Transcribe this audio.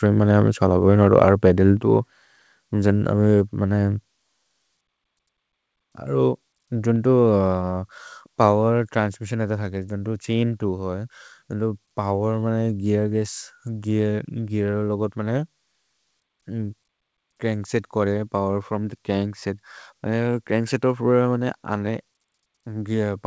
फ्रमे मन अमे छल भै। न तु अरु पेदल् तु, जन् अमे मन अरु जुन्तो पोवेर् त्रन्स्मिस्सिओन् है थ थके, जुन्तो छैन् तु है, जुन्तो पोवेर् मन है गेअर् चसे। गेअर् लोगोत् मन है, च्रन्क् सेत् करि है, power from the crank set, crank set off करि है मन है अने गेअर्